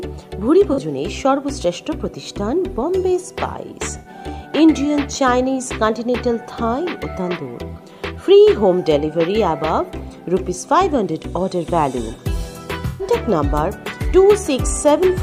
ভুরি ভোজনের সর্বশ্রেষ্ঠ প্রতিষ্ঠান Bombay spice Indian Chinese continental Thai ও tandoor free home delivery above rupees five hundred order value contact number two six seven